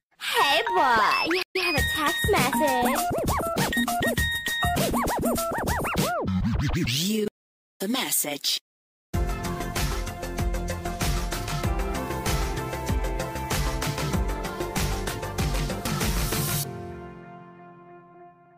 Good boy. You have a text message. You a message.